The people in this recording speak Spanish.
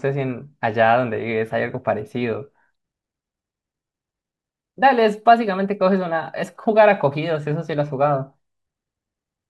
sé si en allá donde vives hay algo parecido. Dale, es básicamente coges una, es jugar a cogidos, eso sí lo has jugado.